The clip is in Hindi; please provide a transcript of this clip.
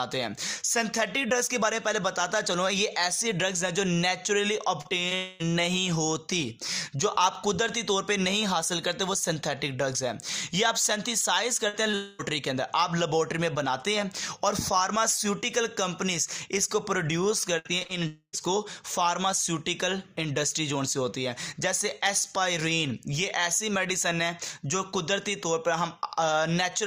बनाते हैं सिंथेटिक ड्रग्स के बारे में पहले बताता चलूँ ये ऐसी ड्रग्स हैं जो नेचुरली ऑप्टेंड नहीं होती जो आप कुदरती तौर पर नहीं हासिल करते हैं वो सिंथेटिक ड्रग्स हैं ये आप सेंथिसाइज करते हैं लेबोरेटरी के अंदर आप लेबोरेटरी में बनाते हैं और फार्मास्यूटिकल कंपनीज इसको प्रोड्यूस करती हैं इन को फार्मास्यूटिकल इंडस्ट्री जोन से होती है जैसे एस्पायरीन ये ऐसी मेडिसन है जो कुदरती तौर पर हम नेचुरल